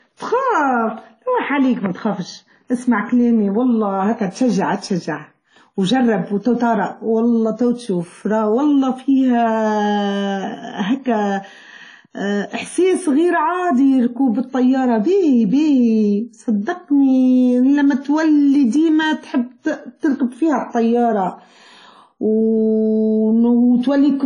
تخاااااف لا حاليك ماتخافش أسمع كلامي والله هكا تشجع تشجع وجرب وتطارق والله توتشوف والله فيهااااا هكا إحساس غير عادي ركوب الطيارة بي بي صدقني لما تولي ديما تحب تركب فيها الطيارة وتوليك